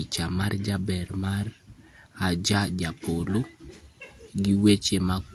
picha ma jaber mar Ajoh Japolo, gi weche